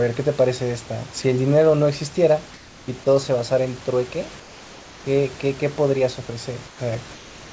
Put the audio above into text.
ver, ¿qué te parece esta? Si el dinero no existiera y todo se basara en trueque, ¿qué, qué, qué podrías ofrecer? O sea,